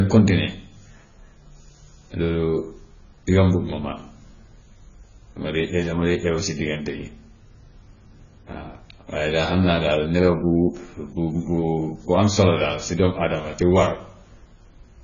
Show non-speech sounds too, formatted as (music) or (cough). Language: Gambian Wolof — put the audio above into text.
continuer (noise) loolu yombut moment, dama dee dama dee eewu si diggante yi waaw. Waaye daa xam naa daal nelaw bu bu bu bu am solo daal si doomu adama te war